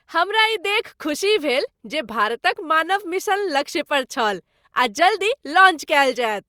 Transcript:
हमरा ई देखि खुसी भेल जे भारतक मानव मिशन लक्ष्य पर छल आ जल्दी लॉन्च कयल जायत।